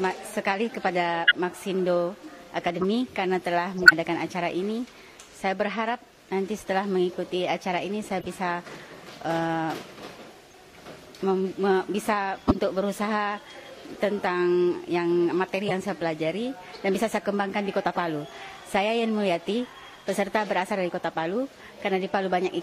sekali kepada Maxindo Academy karena telah mengadakan acara ini. Saya berharap nanti setelah mengikuti acara ini saya bisa uh, bisa untuk berusaha tentang yang materi yang saya pelajari dan bisa saya kembangkan di Kota Palu. Saya Yen Mulyati, peserta berasal dari Kota Palu karena di Palu banyak